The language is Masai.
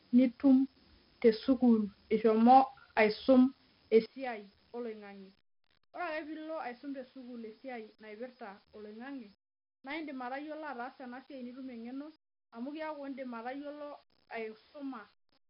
nishomo asium esai oloingange nitum engeno niyiolou mbaa naagira